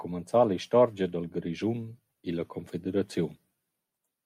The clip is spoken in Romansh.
cumanzà l’istorgia dal Grischun illa confederaziun.